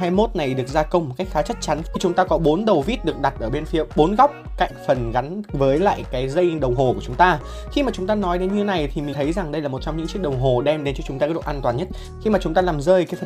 2021 này được gia công một cách khá chắc chắn chúng ta có bốn đầu vít được đặt ở bên phía bốn góc cạnh phần gắn với lại cái dây đồng hồ của chúng ta khi mà chúng ta nói đến như này thì mình thấy rằng đây là một trong những chiếc đồng hồ đem đến cho chúng ta cái độ an toàn nhất khi mà chúng ta làm rơi cái